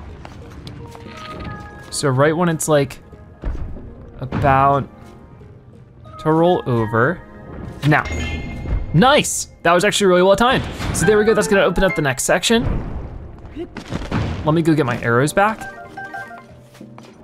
So right when it's like about to roll over. Now, nice! That was actually really well timed. So there we go, that's gonna open up the next section. Let me go get my arrows back.